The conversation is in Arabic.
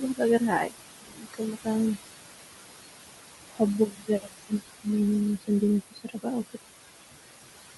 واحدة غيرها عادي ممكن مثلا حب جنة يعني عشان دي منتشرة بقى وكده